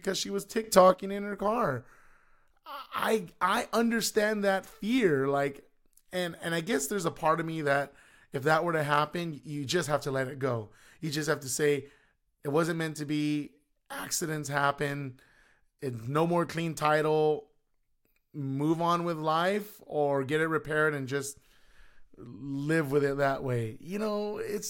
because she was TikToking in her car? I I understand that fear like and and I guess there's a part of me that if that were to happen, you just have to let it go. You just have to say it wasn't meant to be. Accidents happen. It's no more clean title move on with life or get it repaired and just live with it that way. You know, it's